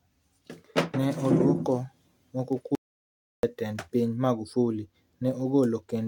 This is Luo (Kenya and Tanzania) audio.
ne odwoko moko kuom Jatend piny Magufuli ne ogolo kendo